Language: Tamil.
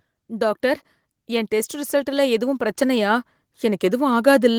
டாக்டர், என் டெஸ்ட் ரிசல்ட்ல எதுவும் பிரச்சனையா? எனக்கு எதுவும் ஆகாதுல்ல?